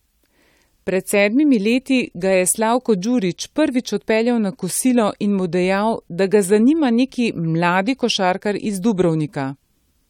Pred sedmimi leti ga je Slavko Djurić prvič odpeljal na kosilo in mu dejal, da ga zanima neki mladi košarkar iz Dubrovnika.